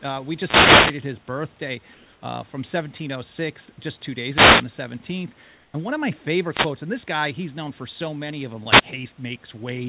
uh, we just celebrated his birthday uh, from 1706 just two days ago on the 17th. And one of my favorite quotes, and this guy, he's known for so many of them, like haste makes waste